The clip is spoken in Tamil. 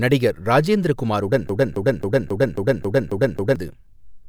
நடிகர் ராஜேந்திர குமாருடன் இருந்தது.